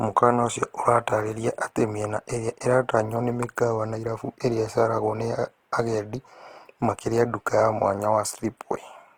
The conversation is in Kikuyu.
Mũkana ũcio ũratarĩria atĩ , mĩena ĩrĩa ĩratanywo nĩ mĩkawa na irabu irĩa iceragwo nĩ agendi makĩria duka ya mwanya wa Slipway